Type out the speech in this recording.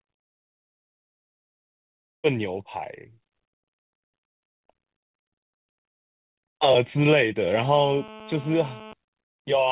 顿牛排，呃之类的，然后就是有啊